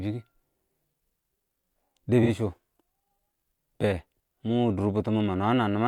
bɪ kɪ, dəbɪ shʊ, bɛ, mɔɔ dʊr bʊtʊmɪn mə nwən-nwən